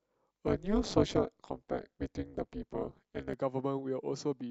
a new social compact between the people and the government will also be